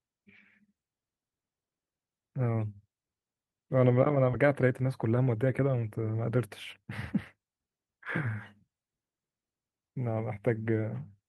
اه انا بقى انا رجعت لقيت الناس كلها موديه كده قمت ما قدرتش لا محتاج